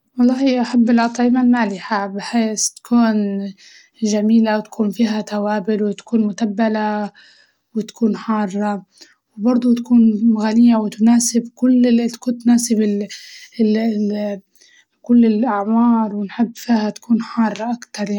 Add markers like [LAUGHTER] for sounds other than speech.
والله أحب الأطعمة المالحة بحيس تكون جميلة تكون فيها توابل وتكون متبلة وتكون حارة، وبرضه تكون غنية وتناسب كل ال- تناسب ال- ال- ال- [HESITATION] كل الأعمار، نحب فيها تكون حارة أكتر